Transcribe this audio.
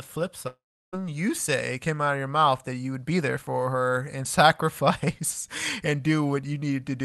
flip side didn't you say it came out of your mouth that you would be there for her and sacrifice and do what you needed to